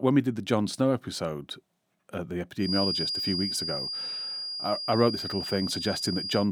when we did the John Snow episode, uh, the epidemiologist, a few weeks ago, I, I wrote this little thing suggesting that John